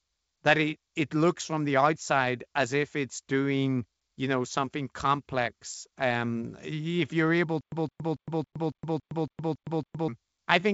that it, it looks from the outside as if it's doing you know something complex um if you're able i think